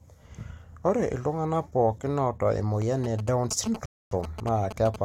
ore oltungani pooki oata emoyian e Down syndrome na